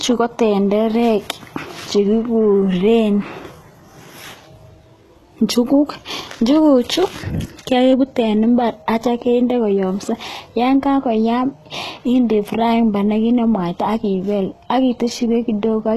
ko tenderek chekikuren njukuk, njukuchu kebute en imbar akityo kinde koyomso, yoon kakoyam indee frying ban ak inde mwaita ak ibel ak iteshi beek kidogo ak